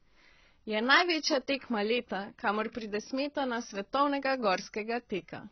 Je največja tekma leta, kamor pride smetana svetovnega gorskega teka.